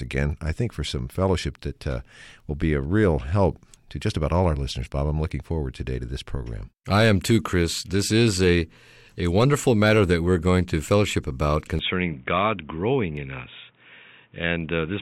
again, I think, for some fellowship that uh, will be a real help to just about all our listeners. Bob, I'm looking forward today to this program. I am too, Chris. This is a, a wonderful matter that we're going to fellowship about concerning God growing in us. And uh, this